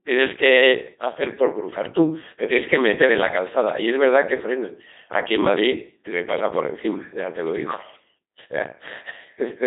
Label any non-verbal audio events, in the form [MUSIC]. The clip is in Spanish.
tienes que hacer por cruzar tú, te tienes que meter en la calzada. Y es verdad que frenan. Aquí en Madrid te pasa por encima, ya te lo digo. [LAUGHS] O sea, [LAUGHS]